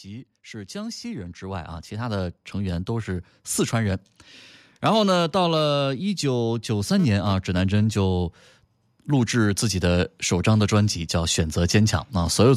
琦是江西人之外，啊，其他的成员都是四川人。然后呢，到了一九九三年啊，指南针就。录制自己的首张的专辑叫《选择坚强》那所有